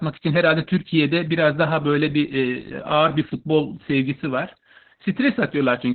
atmak için herhalde Türkiye'de biraz daha böyle bir e, ağır bir futbol sevgisi var. Stres atıyorlar çünkü